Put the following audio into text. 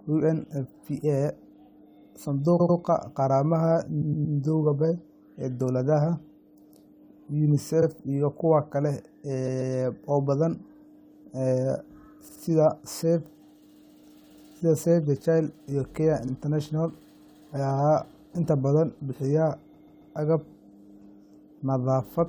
UNFPA Sanduuqa Qaramada Midoobay ee Dadweynaha), UNICEF, iyo kuwa kale oo badan sida Save the Children and CARE International ayaa inta badan bixiya agab nadaafadeed